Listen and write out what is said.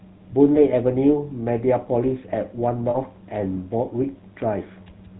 Boon Lay Avenue Mediapolis at One North and Borthwick Drive